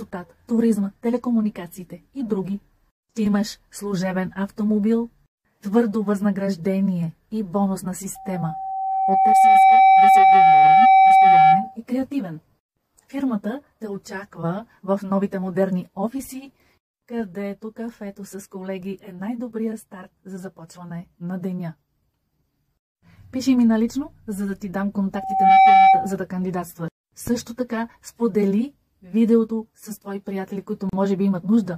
красотата, туризма, телекомуникациите и други. Ти имаш служебен автомобил, твърдо възнаграждение и бонусна система. От теб се иска да си отговорен, постоянен и креативен. Фирмата те очаква в новите модерни офиси, където кафето с колеги е най-добрия старт за започване на деня. Пиши ми налично, за да ти дам контактите на фирмата, за да кандидатства. Също така сподели видеото с твои приятели, които може би имат нужда